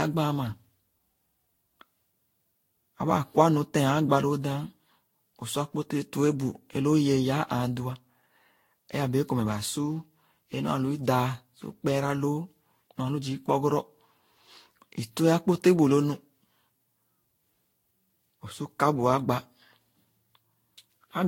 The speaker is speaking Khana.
agba ãmã, aba ãkwa nu te-an agbá lõõ dàẽn õ sua akpoteh twue bu é loo iyee yaa ãã du ã, é abẽẽ kɔr ba su é nua lu idãã kpɛɛra loo nua lu zii kpɔgɔrɔ, i twue akpotẽh bu lo nu, õ su kã bu agba.